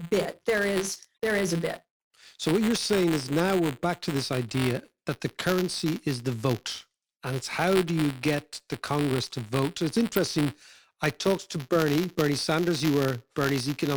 bit. There is there is a bit. So what you're saying is now we're back to this idea that the currency is the vote. And it's how do you get the Congress to vote? It's interesting. I talked to Bernie, Bernie Sanders, you were Bernie's economic